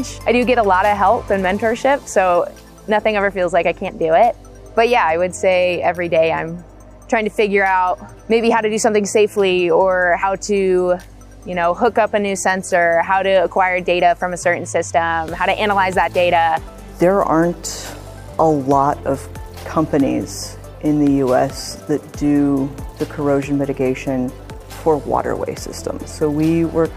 I do get a lot of help and mentorship, so nothing ever feels like I can't do it. But yeah, I would say every day I'm trying to figure out maybe how to do something safely or how to you know, hook up a new sensor, how to acquire data from a certain system, how to analyze that data. There aren't a lot of companies in the US that do the corrosion mitigation for waterway systems. So we work